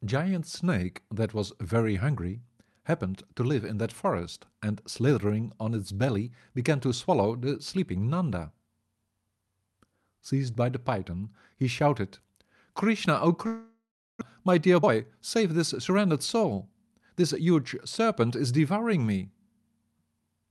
giant snake that was very hungry happened to live in that forest and slithering on its belly began to swallow the sleeping Nanda. Seized by the python, he shouted, Krishna, O Krishna, my dear boy, save this surrendered soul! This huge serpent is devouring me!